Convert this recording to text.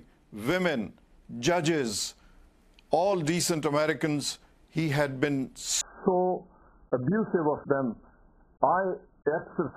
women, judges, all decent Americans he had been so abusive of them. I exercise